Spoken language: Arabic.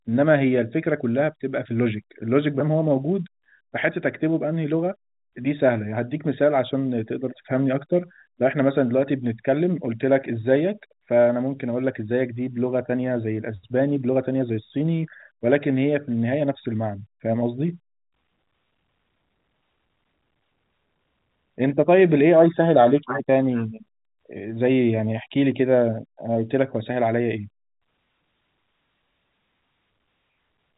انما هي الفكرة كلها بتبقى في اللوجيك اللوجيك بقى هو موجود في حتة تكتبه بأنهي لغة دي سهلة هديك مثال عشان تقدر تفهمني اكتر لو احنا مثلا دلوقتي بنتكلم قلت لك ازيك فانا ممكن اقول لك ازيك دي بلغة تانية زي الاسباني بلغة تانية زي الصيني ولكن هي في النهاية نفس المعنى فاهم قصدي؟ انت طيب الاي اي سهل عليك ايه تاني زي يعني احكي لي كده انا قلت لك هو سهل عليا ايه؟